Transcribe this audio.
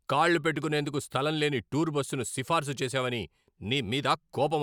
కాళ్ళు పెట్టుకునేందుకు స్థలం లేని టూర్ బస్సును సిఫార్సు చేసావని నీ మీద